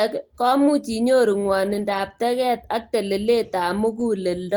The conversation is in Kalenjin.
komuch inyoru ngwanindo ab teget ak telelet ab muguleldo.